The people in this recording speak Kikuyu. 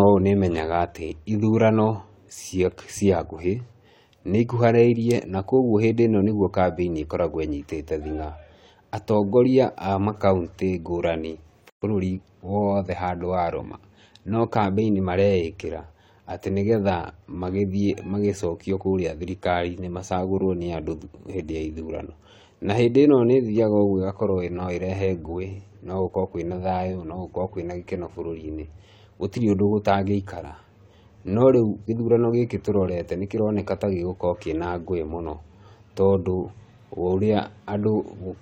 ũũ nĩ menyaga atĩ ithurano ciĩ hakuhĩ, nĩ ikuharĩirie na kwoguo hĩndĩ ĩno nĩguo campaign ĩkoragwo ĩnyitĩte thing'a. Atongoria a makaũntĩ ngũrani bũrũri wothe handũ warũma, no campaign mareĩkĩra atĩ nĩgetha magĩthiĩ magĩcokio kũrĩa thirikari-inĩ, macagũrwo nĩ andũ hĩndĩ ya ithurano. Na hĩndĩ ĩno nĩ ĩthiaga ũguo ĩgakorwo no ĩrehe ngũĩ, no gũkorwo kwĩna thayũ, no gũkorwo kwĩna gĩkena bũrũri-inĩ gũtirĩ ũndũ gũtangĩikara. No rĩu gĩthurano gĩkĩ tũrorete nĩ kĩroneka ta gĩgũkorwo kĩĩna ngũĩ mũno tondũ wa ũrĩa andũ